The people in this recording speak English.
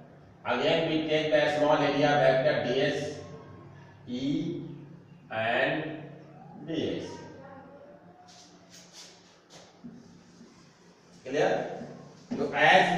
Again, we take the small area vector ds, E and ds. Clear? So as